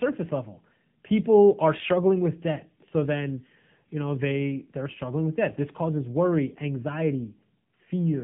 surface level. People are struggling with debt. So then, you know, they they're struggling with debt. This causes worry, anxiety, fear,